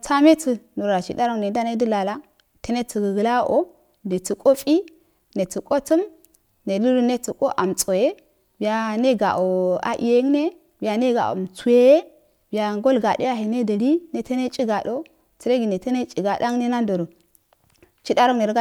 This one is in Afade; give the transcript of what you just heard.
bame sə nododa chidarangne ndame səlala tone səgə glawo'o nesəo tee nesa'o sa'mi nelu do ne sa'o amtsoye biyu nego'o a'eyengne biyu nega'o msuye biyu gal gado yahe nedili neto netohi gado sərogi neto ne tchigado angne nandodu chidarangne